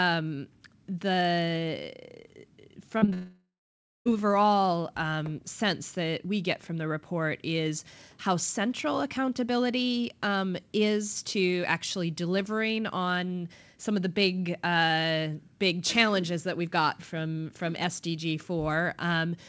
um, the from overall um, sense that we get from the report is how central accountability um, is to actually delivering on some of the big uh, big challenges that we've got from from SDG four, um,